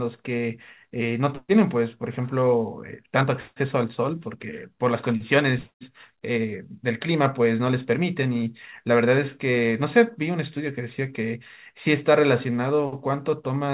los que eh, no tienen, pues, por ejemplo, eh, tanto acceso al sol, porque por las condiciones eh, del clima, pues, no les permiten. Y la verdad es que, no sé, vi un estudio que decía que sí está relacionado cuánto tomas